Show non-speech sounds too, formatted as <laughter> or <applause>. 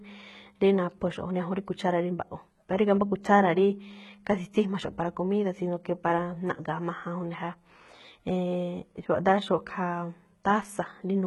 rí naꞌphoxo̱ꞌ ñajuun rí cuchara rí mba̱ꞌo̱. Ríga̱ mbá cuchara rí, casi tsíjmaxo̱ꞌ para comida, sino que para naꞌga̱a majan o yaja. E̱e̱n <hesitation> guaꞌdááxo̱ꞌ khaa taza rí